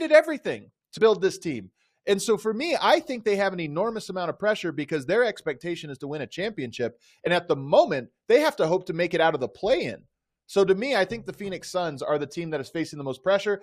everything to build this team. And so for me, I think they have an enormous amount of pressure because their expectation is to win a championship, and at the moment, they have to hope to make it out of the play-in. So to me, I think the Phoenix Suns are the team that is facing the most pressure,